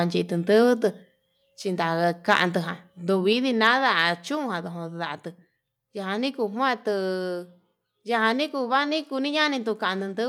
chitundubutu chinanga kanduján nduguu, kuidii nada chunkatun noyatuu ndani kuu datuu yanii kuvani nuyaninduu ndandu